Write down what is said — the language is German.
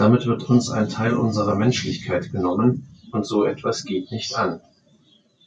Damit wird uns ein Teil unserer Menschlichkeit genommen, und so etwas geht nicht an.